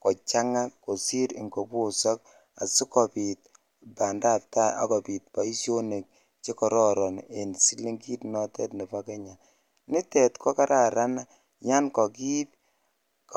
kochang'aa kosir ingobosok asikopit bandab tai akopit boisionik chekororon en silingit notet ne bo kenya nitet kokararan yongo kiib